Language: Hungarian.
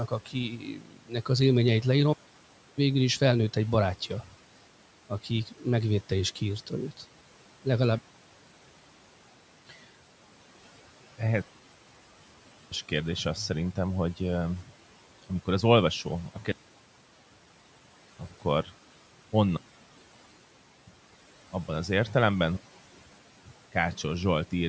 akinek az élményeit leírom, végül is felnőtt egy barátja, aki megvédte és kiírta őt. Legalábbis Ehhez kérdés azt szerintem, hogy amikor az olvasó a kezébe akkor honnan Abban az értelemben, Kácsó Zsolt írja